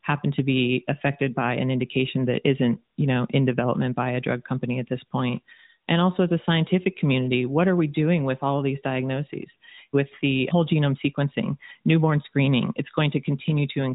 happen to be affected by an indication that isn't, you know, in development by a drug company at this point. And also, as a scientific community, what are we doing with all these diagnoses? With the whole genome sequencing, newborn screening, it's going to continue to